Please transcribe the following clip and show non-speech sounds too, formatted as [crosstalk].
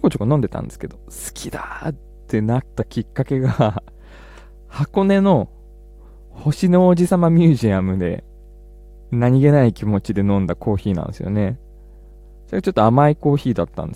こちょこ飲んでたんですけど好きだってなったきっかけが [laughs] 箱根の星の王子様ミュージアムで何気ない気持ちで飲んだコーヒーなんですよねそれちょっと甘いコーヒーだったんで